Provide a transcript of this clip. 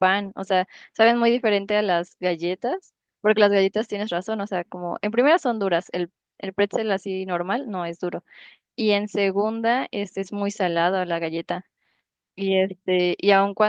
pan. O sea, saben muy diferente a las galletas, porque las galletas tienes razón. O sea, como en primera son duras, el, el pretzel así normal no es duro. Y en segunda, este es muy salado la galleta. Y este, y aun